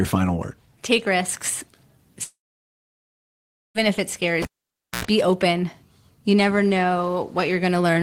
final word? Take risks, even if it scares Be open you never know what you're going to learn